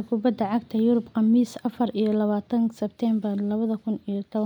kubada cagta Yurub Khamiis afaar iyo labatanka sebtembaar labada kuun iyo labatanka: Samatta, Telles,